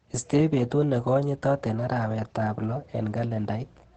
Istee betut nekonyitot eng arawetap loo eng kalendait.